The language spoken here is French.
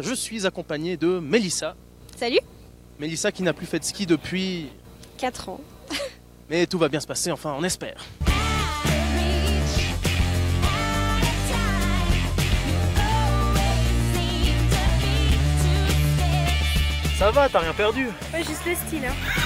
je suis accompagné de Mélissa. Salut Mélissa qui n'a plus fait de ski depuis... 4 ans. Mais tout va bien se passer, enfin on espère. Ça va, t'as rien perdu Ouais, juste le style. Hein.